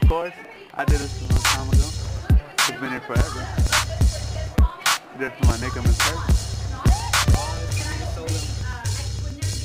course. I did it forever. That's my nigga, Miss Percy.